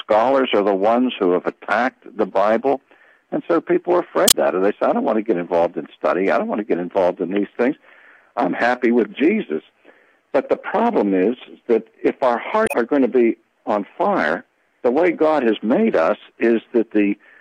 scholars are the ones who have attacked the Bible. And so people are afraid that. And they say, I don't want to get involved in study. I don't want to get involved in these things. I'm happy with Jesus. But the problem is that if our hearts are going to be on fire, the way God has made us is that the